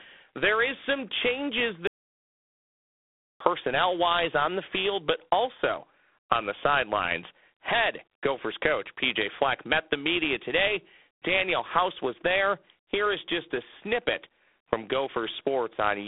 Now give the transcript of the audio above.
There is some changes this personnel-wise on the field, but also on the sidelines. Head Gophers coach PJ Fleck met the media today. Daniel House was there. Here is just a snippet from Gophers Sports on